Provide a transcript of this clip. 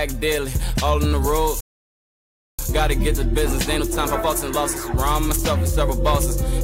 daily. All on the road, gotta get to business. Ain't no time for faults and losses. Around myself with several bosses. and